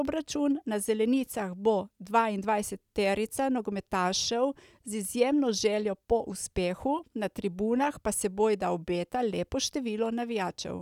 obračun, na zelenicah bo dvaindvajseterica nogometašev z izjemno željo po uspehu, na tribunah pa se bojda obeta lepo število navijačev.